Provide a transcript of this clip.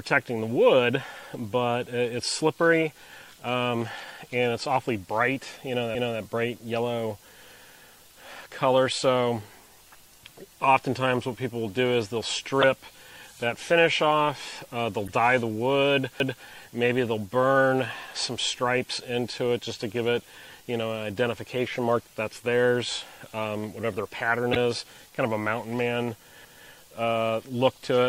protecting the wood, but it's slippery um, and it's awfully bright, you know, that bright yellow color. So oftentimes what people will do is they'll strip that finish off, uh, they'll dye the wood, maybe they'll burn some stripes into it just to give it, you know, an identification mark that that's theirs, um, whatever their pattern is, kind of a mountain man uh, look to